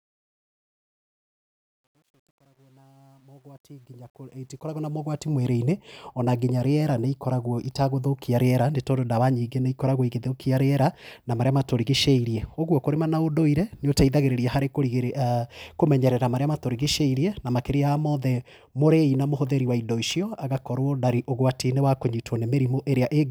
ũndũire, kana indo iria ithondeketwo na ũndũire, indo icio itikoragwo na mogwati nginya, itikoragwo na mogwati mwĩrĩ-inĩ, ona nginya rĩera nĩ ikoragwo itagũthũkia rĩera nĩ tondũ ndawa nyingĩ nĩ ikoragwo igĩthũkia rĩera, na marĩa matũrigicĩirie. Ũguo kũrima na ũndũire, nĩũteithagĩrĩria harĩ kũrigĩrĩria, kũmenyerera marĩa matũrigicĩirie, na makĩria mothe, mũrĩi na mũhũthĩri wa indi icio agakorwo ndarĩ ũgwati-inĩ wa kũnyitwo nĩ mĩrimũ ĩrĩa